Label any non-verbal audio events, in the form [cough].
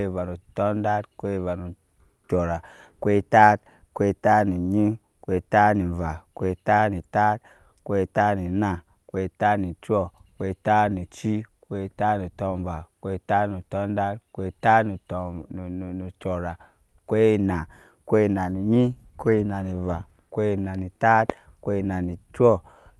ekyava nu kyɔra ekyetat ekyetat nu. enyi ekyetat nu. enva ekyetat nu entat ekyetat nu enna ekyetat nu ekyɔ ekyetat nu eci ekyetat nu tunva ekyetat nu tundat ekyetat nu. kyora ekyena ekyena nu ekyena nu enyi ekyena nuenua ekyena nu entat ekyena nu [hesitation] yeyo